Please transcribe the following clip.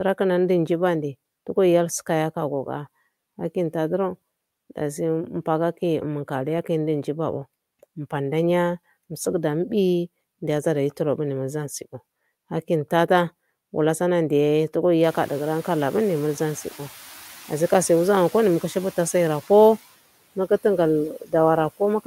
tura kuman dunjiande a kinta duro dasi mfaga keye umhun kaliya keyend jibo mf andanya umsugudam mbi akintata ulasana ndeye tugoroyaka une uzansio uzan mukutungal dawaa ko muka